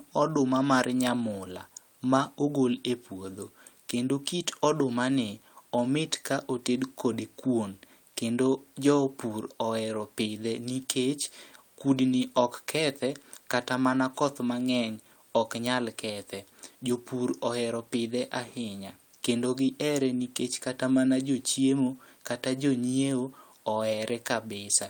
oduma mar nyamula ma ogol e puodho, kendo kit oduma ni omit ka oted kode kuon. Kendo jopur ohero pidhe nikech kudni ok kethe, kata mana koth mang'eny ok nyal kethe. Jopur ohero pidhe ahinya, kendo gihere nikech kata mana jochiemo kata jonyiewo ohere kabisa.